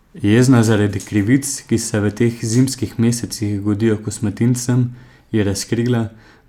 Jezna zaradi krivic, ki se v teh zimskih mesecih godijo kosmatincem, je razkrila,